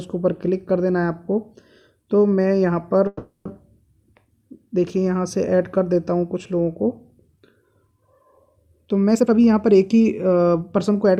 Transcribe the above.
उसके ऊपर क्लिक कर देना है आपको तो मैं यहाँ पर देखिए यहाँ से ऐड कर देता हूँ कुछ लोगों को तो मैं सिर्फ अभी यहाँ पर एक ही पर्सन को ऐड